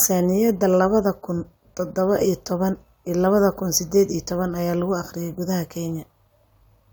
Miisaaniyadda labada kun tadabo iyo toban iyo labada kun sideed iyo toban ayaa lagu akhriyay gudaha Kenya